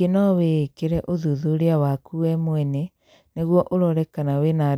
no wĩikĩre ũthuthuria waku we mwene nĩguo ũrore kana wĩna